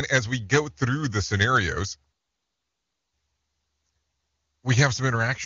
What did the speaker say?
as we go through the scenarios, we have some interaction